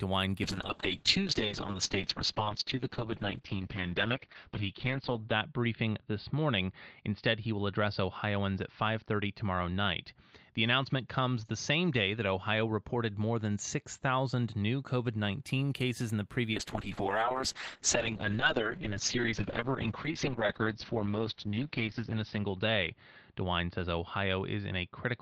DeWine gives an update Tuesdays on the state's response to the COVID 19 pandemic, but he canceled that briefing this morning. Instead, he will address Ohioans at 5:30 tomorrow night. The announcement comes the same day that Ohio reported more than 6,000 new COVID 19 cases in the previous 24 hours, setting another in a series of ever increasing records for most new cases in a single day. DeWine says Ohio is in a critical